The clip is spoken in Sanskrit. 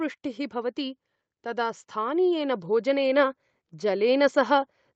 भवति तदा स्थानीयेन भोजनेन, जलेन सह